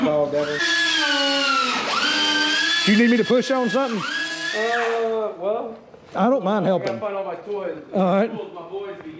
called over. Do you need me to push on something? Uh, well, I don't mind helping. I find all my toys. All right. My boys be